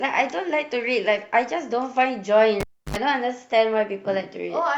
like I don't like to read like I just don't find joy in don't understand why people like to read